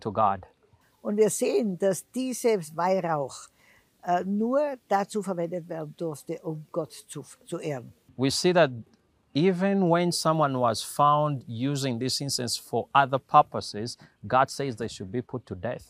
to God. Und wir sehen, dass dieses Weihrauch äh, nur dazu verwendet werden durfte, um Gott zu, zu ehren. we see that even when someone was found using this incense for other purposes, God says they should be put to death.